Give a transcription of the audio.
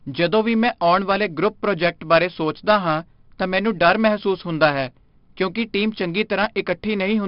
ਜਦੋਂ ਵੀ ਮੈਂ ਆਉਣ ਵਾਲੇ ਗਰੁੱਪ ਪ੍ਰੋਜੈਕਟ ਬਾਰੇ ਸੋਚਦਾ ਹਾਂ ਤਾਂ ਮੈਨੂੰ ਡਰ ਮਹਿਸੂਸ ਹੁੰਦਾ ਹੈ ਕਿਉਂਕਿ ਟੀਮ ਚੰਗੀ ਤਰ੍ਹਾਂ ਇਕੱਠੀ ਨਹੀਂ